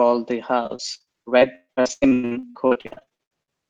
called the house 'Red Persimmon Courtyard'.